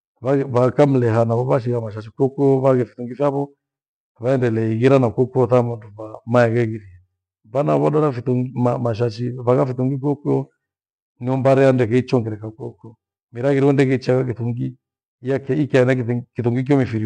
Vakamileha naho vashigha mashashi khokho vaaghe kushinga kwio vaeendelei ighira na kukui othama mndu mandeighire. Vana vondo na vitun na mashashi vagha kitungu kwuo kwuo niombare andekicho ngereka kuo kuo. Mira kirindu ni kicha kithungi iya ikia ikya ira kithungi ikyo kimifirioshe.